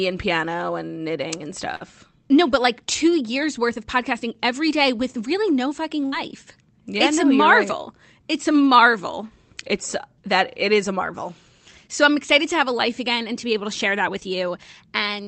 and piano and knitting and stuff. No, but like two years worth of podcasting every day with really no fucking life. Yeah, it's no, a marvel. Right. It's a marvel. It's that it is a marvel. So I'm excited to have a life again and to be able to share that with you and